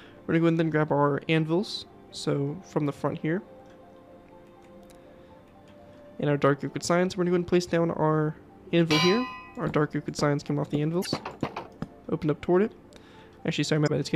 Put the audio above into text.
We're going to go and then grab our anvils, so from the front here. And our dark oak signs, we're going to go and place down our anvil here. Our dark oak signs come off the anvils. Open up toward it. Actually, sorry, my bad. It's going